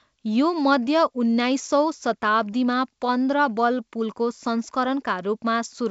यो मध्य उन्नाइसौँ शताब्दीमा पन्ध्र बल पुलको संस्करणका रूपमा सुरु